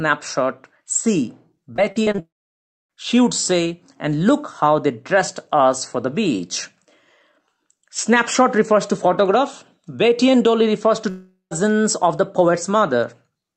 snapshot. See, Betty and She would say, and look how they dressed us for the beach. Snapshot refers to photograph. Betty and Dolly refers to cousins of the poet's mother.